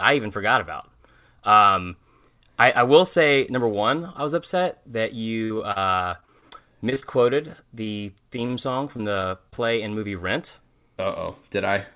I even forgot about. Um, I, I, will say, number one, I was upset that you uh, misquoted the theme song from the play and movie Rent. Uh oh, did I?